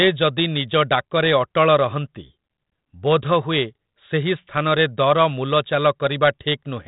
ଯଦି ନିଜ ଡାକରେ ଅଟଳ ରହନ୍ତି, ବୋଧହୁଏ ସେହି ସ୍ଥାନରେ ଦର ମୂଲଚାଲ କରିବା ଠିକ୍ ନୁହେଁ